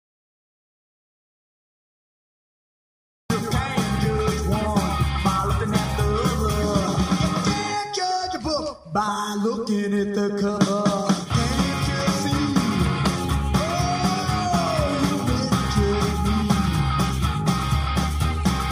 You can't judge one by looking at the other. You can't judge a book by looking at the cover. Can't you see? Oh, you me.